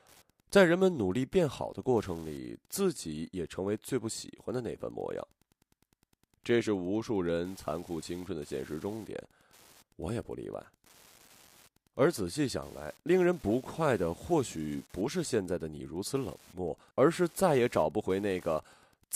在人们努力变好的过程里，自己也成为最不喜欢的那份模样。这是无数人残酷青春的现实终点，我也不例外。而仔细想来，令人不快的或许不是现在的你如此冷漠，而是再也找不回那个